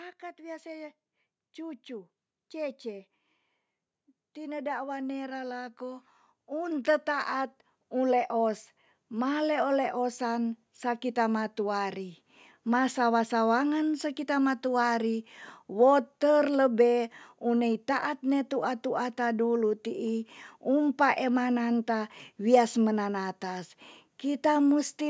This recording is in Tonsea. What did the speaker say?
akat wia se cucu, cece. tine dakwa nera lako un tetaat uleos maleo leosan sa kita matuari masawa sawangan se kita matuari wo terlebe un ei taat ne tu'a tu'a ta dulu ti'i umpa ema nanta wias menanatas. kita musti